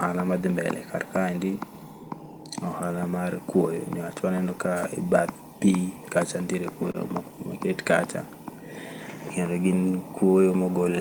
ohala ma dhi mbele kar kaendi, ohala mar kuoyo. Niwach waneno ka e bath pi kacha nitiere kuoyo moket kacha, kendo gin kuoyo mogol